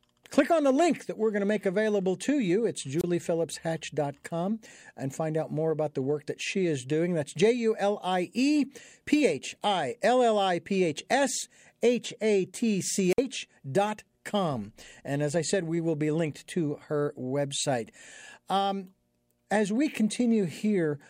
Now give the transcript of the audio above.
Click on the link that we're going to make available to you. It's juliephillipshatch.com and find out more about the work that she is doing. That's J U L I E P H I L L I P H S H A T C H dot com. And as I said, we will be linked to her website. Um, as we continue here